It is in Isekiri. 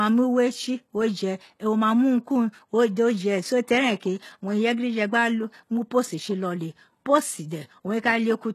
ma mu rwe tsi o je wo ma mu uru bi uru do je so teri eren ke owun irefe gidife gba mu iposi tsi iloli, iposi de owun re ka le